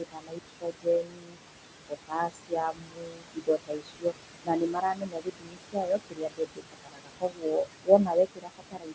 ta Nitrogen, potassium indo ta icio, na nĩ maramenya gĩthimi kĩayo, kĩrĩa mbembe ibataraga, koguo wona wekĩra bataraitha-rĩ,